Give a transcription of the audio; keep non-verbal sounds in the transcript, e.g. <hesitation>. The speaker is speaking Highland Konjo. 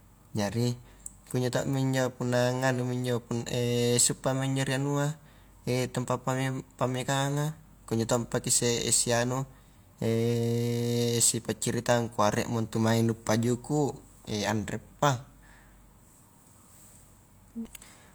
Jari kunjo to mi injo punna nganumi injo punna <hesitation> siuppama injo ri anua <hesitation> tempat pameng-pamekanganga, kunjo to paki isse sianu, <hesitation> sipaccaritang kua rie mo ntu mae nu uppa juku' <hesitation> anreppa,